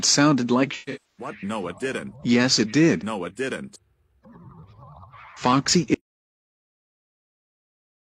sounded like shit. What? No, it didn't. Yes, it did. No, it didn't. Foxy, it